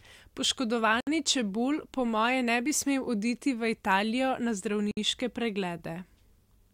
Poškodovani Čebulj po moje ne bi smel oditi v Italijo na zdravniške preglede.